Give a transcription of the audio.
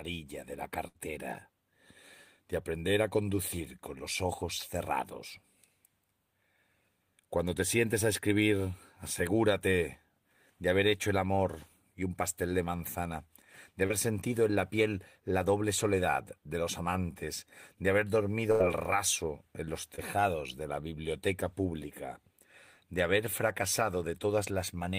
amarilla de la carretera, de aprender a conducir con los ojos cerrados. Cuando te sientes a escribir, asegúrate de haber hecho el amor y un pastel de manzana, de haber sentido en la piel la doble soledad de los amantes, de haber dormido al raso en los tejados de la biblioteca pública, de haber fracasado de todas las maneras